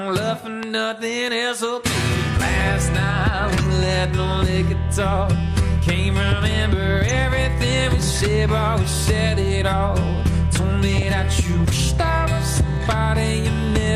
of love for nothing else. Oh, last night we let the liquor talk. Can't remember everything we said, but we said it all. Told me that you wished I was somebody you never